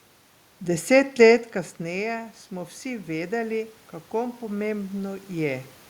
Deset let kasneje smo vsi vedeli, kako pomembno je.